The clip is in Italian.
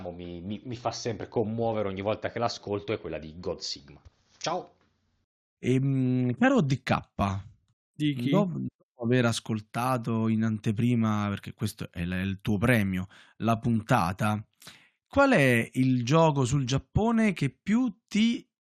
mi, mi, mi fa sempre commuovere ogni volta che l'ascolto è quella di God Sigma. Ciao! E, ehm, caro DK, di chi? Dopo, aver ascoltato in anteprima, perché questo è, la, è il tuo premio, la puntata, qual è il gioco sul Giappone che più ti